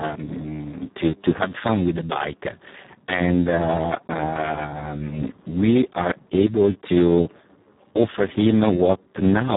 um, to to have fun with the bike, and uh, um, we are able to offer him what now